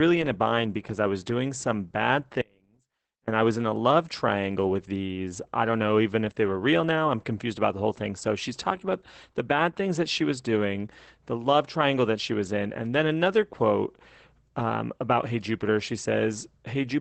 really in a bind because I was doing some bad and I was in a love triangle with these. I don't know even if they were real now. I'm confused about the whole thing. So she's talking about the bad things that she was doing, the love triangle that she was in. And then another quote um, about Hey Jupiter. She says, Hey